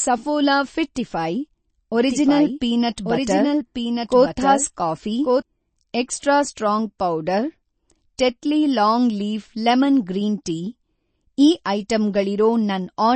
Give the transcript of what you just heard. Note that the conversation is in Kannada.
Saffola fittify, original peanut butter, Kothas coffee, extra strong powder, Tetley long leaf lemon green tea ಈ ಐಟಂಗಳಿರೋ ನನ್‌